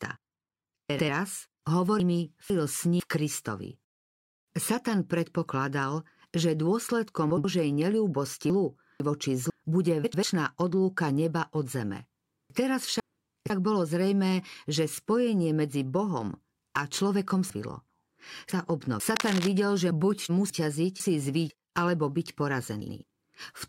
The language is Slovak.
Teraz hovoril s nimi v Kristovi. Satan predpokladal, že dôsledkom Božej nelúbosti voči zlu bude väčšná odlúka neba od zeme. Teraz však bolo zrejmé, že spojenie medzi Bohom a človekom sa obnovilo. Satan videl, že buď musí zvíťaziť, alebo byť porazený. V